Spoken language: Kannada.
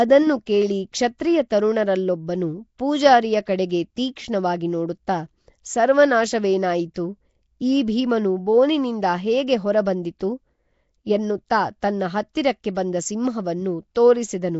ಅದನ್ನು ಕೇಳಿ ಕ್ಷತ್ರಿಯ ತರುಣರಲ್ಲೊಬ್ಬನು ಪೂಜಾರಿಯ ಕಡೆಗೆ ತೀಕ್ಷ್ಣವಾಗಿ ನೋಡುತ್ತಾ ಸರ್ವನಾಶವೇನಾಯಿತು, ಈ ಭೀಮನು ಬೋನಿನಿಂದ ಹೇಗೆ ಹೊರ ಬಂದಿತು, ಎನ್ನುತ್ತಾ ತನ್ನ ಹತ್ತಿರಕ್ಕೆ ಬಂದ ಸಿಂಹವನ್ನು ತೋರಿಸಿದನು